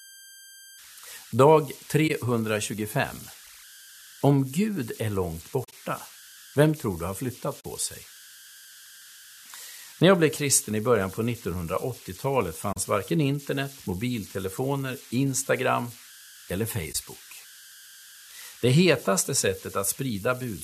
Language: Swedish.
Dag 325 Om Gud är långt borta, vem tror du har flyttat på sig? När jag blev kristen i början på 1980-talet fanns varken internet, mobiltelefoner, Instagram eller Facebook. Det hetaste sättet att sprida